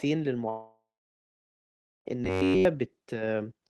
للمعاناة إن هي بت